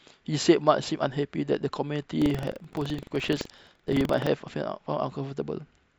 he said Mark seemed unhappy that the committee had posed questions that he might have for fail found uncomfortable